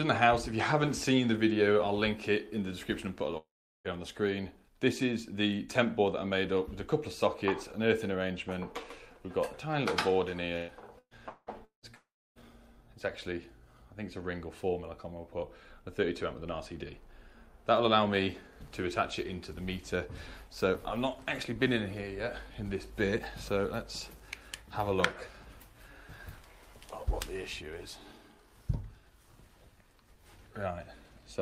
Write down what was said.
in the house, if you haven't seen the video, I'll link it in the description and put a little here on the screen. This is the temp board that I made up with a couple of sockets, an earthing arrangement. We've got a tiny little board in here that's it's actually, I think it's a ring or four mil, I can't remember, a 32 amp with an RCD. That will allow me to attach it into the meter. So i have not actually been in here yet in this bit. So let's have a look at what the issue is. Right,